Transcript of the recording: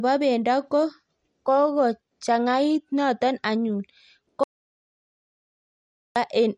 bendo ko kagochangait notok anyun eng